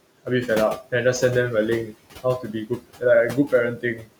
a bit fed up then I just send them a link how to be good like good parenting